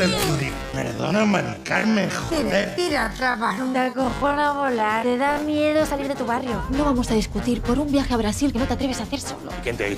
perdona, perdóname, Carmen, joder. Tira, tira, Te acojona volar, te da miedo salir de tu barrio. No vamos a discutir por un viaje a Brasil que no te atreves a hacer solo. ¿Quién te ha